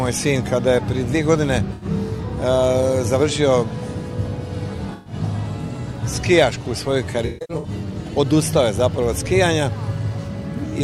moj sin kada je prije dvije godine završio skijašku svoju karijeru, odustao je zapravo od skijanja i